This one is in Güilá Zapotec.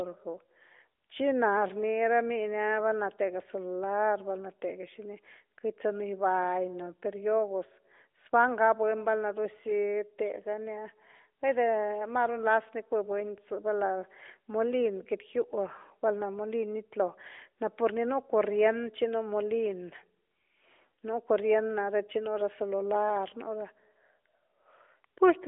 ru gëw, chi na rni ra miny ni ah val’na tega celular val’na tega xini queity za un gibañ nú, xoo gus, zbañ ga buny valna dëzy tega ni ah vaide maru nlaz ni cui buny zë val’na mulin queity giu valna la mulin giitlo pur ni nú curriend chi ni nú mulin, nú curriend nare chi ni nú ra celular un ra, purte